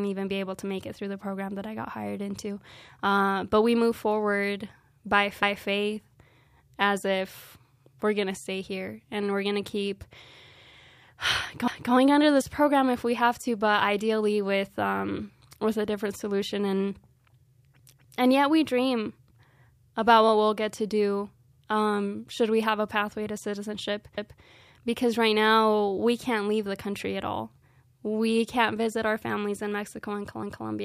even be able to make it through the program that I got hired into. Uh, but we move forward by faith as if we're going to stay here and we're going to keep going under this program if we have to, but ideally with um, with a different solution. And and yet we dream about what we'll get to do um, should we have a pathway to citizenship, because right now we can't leave the country at all. We can't visit our families in Mexico and Colombia,